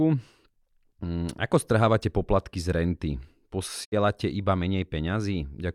Mm, ako strhávate poplatky z renty? Posielate iba menej peňazí? Ďakujem.